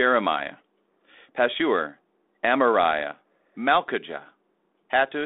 Jeremiah, Pashhur, Amariah, Malchijah, Hattush,